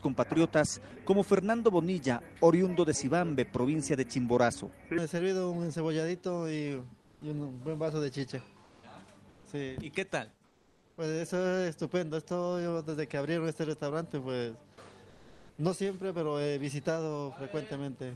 compatriotas como Fernando Bonilla, oriundo de Sibambe, provincia de Chimborazo. Me He servido un encebolladito y y un buen vaso de chicha. ¿Y qué tal? Pues eso es estupendo. Esto desde que abrieron este restaurante, pues no siempre, pero he visitado frecuentemente.